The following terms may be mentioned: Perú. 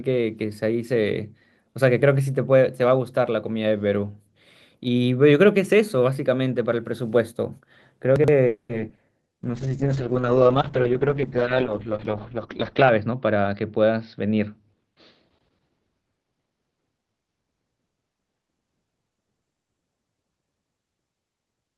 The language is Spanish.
que, que se- ahí se... O sea, que creo que sí te puede, te va a gustar la comida de Perú. Y bueno, yo creo que es eso, básicamente, para el presupuesto. Creo que, no sé si tienes alguna duda más, pero yo creo que te da los, los, los, los- las claves, ¿no? Para que puedas venir.